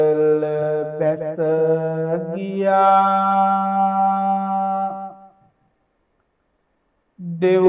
පැස ගියා